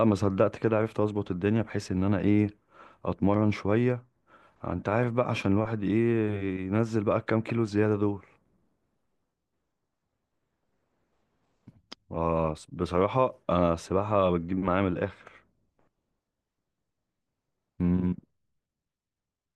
ما صدقت كده عرفت اظبط الدنيا بحيث ان انا ايه اتمرن شوية انت عارف بقى عشان الواحد ايه ينزل بقى الكام كيلو زيادة دول آه بصراحة انا السباحة بتجيب معايا من الاخر مم.